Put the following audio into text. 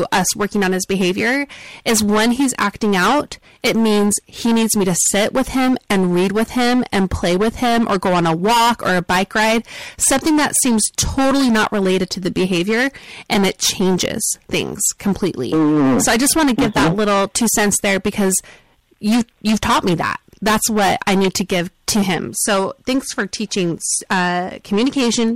us working on his behavior is when he's acting out, it means he needs me to sit with him and read with him and play with him or go on a walk or a bike ride, something that seems totally not related to the behavior and it changes things completely. Mm-hmm. So I just want to give mm-hmm. that little two cents there because you you've taught me that. That's what I need to give to him. So thanks for teaching uh, communication,